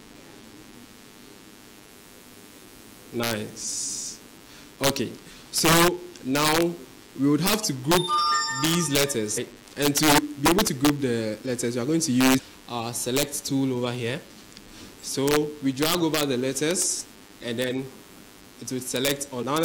Nice. Okay, so now we would have to group these letters, right? And to be able to group the letters, we are going to use our select tool over here. So we drag over the letters and then it will select all Now